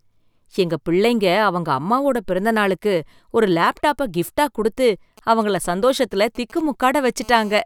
எங்க பிள்ளைங்க அவங்க அம்மாவோட பிறந்தநாளுக்கு ஒரு லேப்டாப்பை கிஃப்ட்டா கொடுத்து அவங்கள சந்தோஷத்துல திக்கு முக்காட வச்சுட்டாங்க